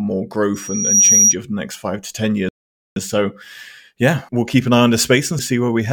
more growth and, and change over the next five to 10 years. So, yeah, we'll keep an eye on the space and see where we